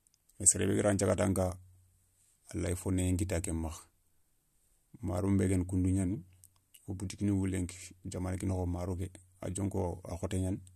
sere be gara nsagata kha ka, a lawa fo néwé nkita ké makha. Maro nbé guéni koundou gnaani boutikinikou koundou lenki diamané ké nokho maro ké a dionko a khoté gnani,